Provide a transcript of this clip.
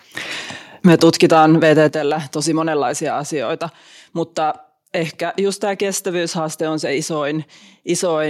Me tutkitaan VTTllä tosi monenlaisia asioita, mutta ehkä just tämä kestävyyshaaste on se isoin, isoin